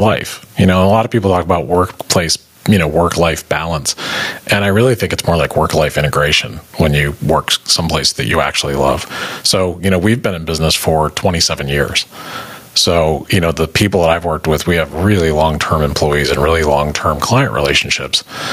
life. You know, a lot of people talk about workplace, you know, work life balance, and I really think it's more like work life integration when you work someplace that you actually love. So you know, we've been in business for 27 years. So, you know, the people that I've worked with, we have really long term employees and really long term client relationships